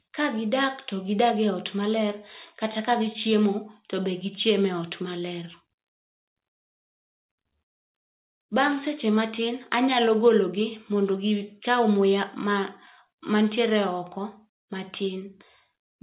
ka gidak to gidag e ot maler kata ka gichiemo to be gichiem e ot maler. Bang' seche matin anyalo golo gi mondo gikaw muya ma mantie oko matin